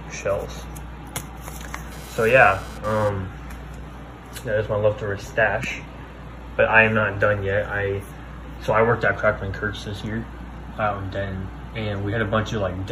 shells. So yeah, um, that is my leftover stash. But I am not done yet. I so I worked at Crackman Kurtz this year out in Denton, and we had a bunch of like